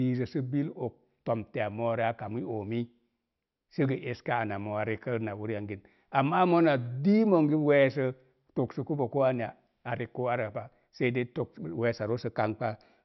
riiza sə bil og tomteya mo̱o̱rə a kami oomii səgə eska ana mo̱o̱rə rekarə na uri yangii, amma mona dii monge we̱e̱sə togsubo kou anya, a rek koo ar pa, sei dei tog, we̱e̱sa roosə kamkpa